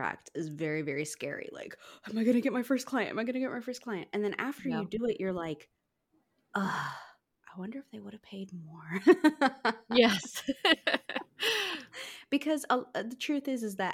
is very, very scary. Like, am I going to get my first client? Am I going to get my first client? And then after you do it, you're like, ugh. I wonder if they would have paid more. yes. because uh, uh, the truth is is that